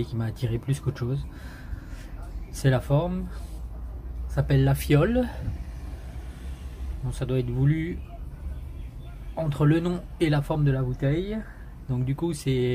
qui m'a attiré plus qu'autre chose. C'est la forme, s'appelle la fiole. Bon, ça doit être voulu entre le nom et la forme de la bouteille. Donc du coup, c'est